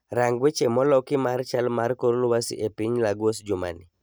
Rang weche moloki mar chal mar kor lwasi epiny lagos juma ni